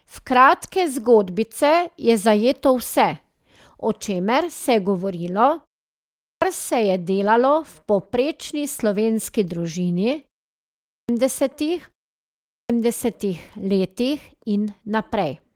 V kratke zgodbice je zajeto vse, o čemer se je govorilo kar se je delalo v povprečni slovenski družini v sedemdesetih, osemdesetih letih in naprej.